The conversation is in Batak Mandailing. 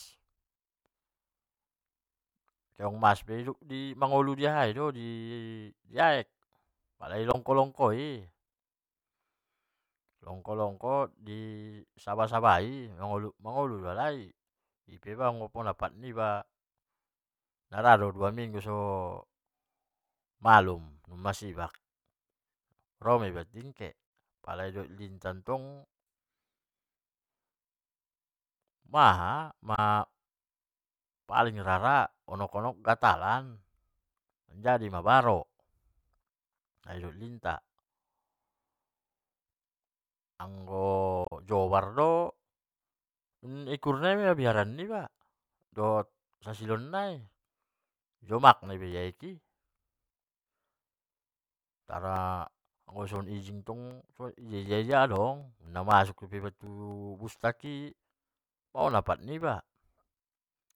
keong mas pe hidup mangolu di aha do di aek, pala i longko longko i, di longko longko i saba saba i, mangolu do alai, ipe go ona pat niba, ra do dua minggu so malum, masibak roma iba tingke. pala idoit littah tong, ahaa, paling rara honok-honok gatalan jadi ma baro, tai doit linta, anggo jobar do, ikur nai ma biaran niba dohot sasilon nai, jomak na do iba di aek i, pala anggo songon ijing tong ijia-jia adong, namasuk pe iba tu bustak i hona pat niba.